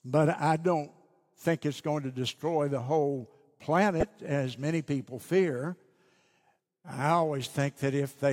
but I don't think it's going to destroy the whole planet as many people fear. I always think that if